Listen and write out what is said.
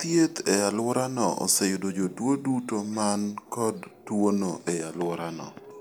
thieth e alworano oseyudo jotuo duto man kod tuono e alworano.